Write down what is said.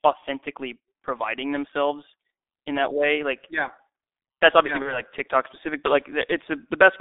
authentically providing themselves in that way. Like, yeah that's obviously yeah. like TikTok specific, but like it's a, the best